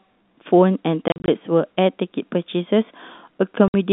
phone and tablets were air ticket purchases accommodation